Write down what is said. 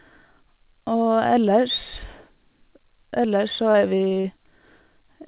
Og ellers ellers så er vi